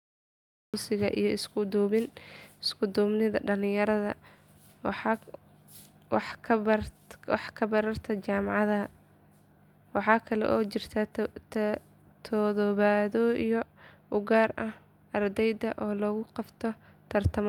aqoonsiga iyo isku duubnida dhalinyarada wax ka barata jaamacadaha. Waxaa kale oo jira toddobaadyo u gaar ah ardayda oo lagu qabto tartamo